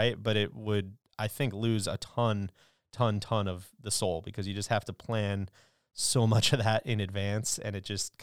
But it would, I think, lose a ton, ton, ton of the soul because you just have to plan so much of that in advance and it just